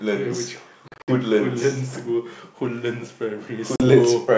yeah which woodlands school woodlands primary school